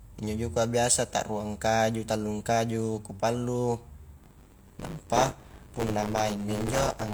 injo juku a biasa ta ruang kaju tallung kaju kupallu nampa punna maingmi injo